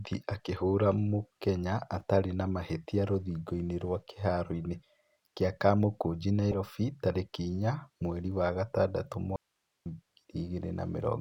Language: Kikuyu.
akĩhũũra mũkenya atarĩ na mahĩtia rũthingo-inĩ rwa kĩharoinĩ kĩa kamũkũnji Nairobi, tarĩki inyanya mweri wa gatandatũ, ngiri igĩrĩ na mĩrongo